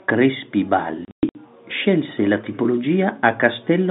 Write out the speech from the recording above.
Crespi Balbi scelse la tipologia a castello